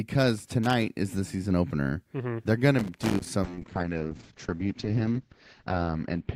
because tonight is the season opener, mm-hmm. they're gonna do some kind of tribute to him. Um, and